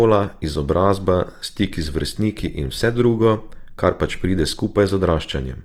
šola, izobrazba, stiki z vrstniki in vse drugo, kar pač pride skupaj z odraščanjem.